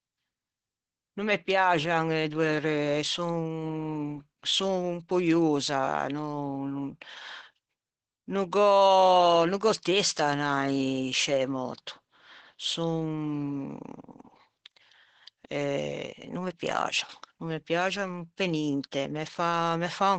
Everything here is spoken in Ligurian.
No me piäxan e doe reue, son son poiôsa, no gh'ò testa à anâ in scê mòto, son no me piaxan no me piaxan pe ninte, me fa me fan